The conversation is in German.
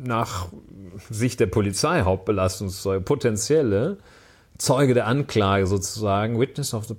nach Sicht der Polizei Hauptbelastungszeuge, potenzielle Zeuge der Anklage sozusagen, Witness of the